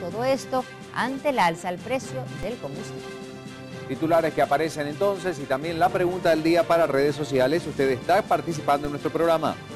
Todo esto ante la alza al precio del combustible titulares que aparecen entonces y también la pregunta del día para redes sociales. Usted está participando en nuestro programa.